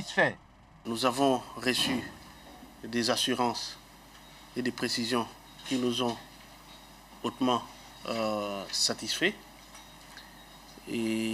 Nous avons reçu des assurances et des précisions qui nous ont hautement euh, satisfaits. Et